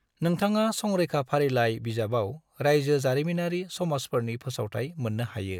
नोंथाङा संरैखा फारिलाइ बिजाबाव रायजो जारिमिनारि समाजफोरनि फोसावथाइ मोननो हायो।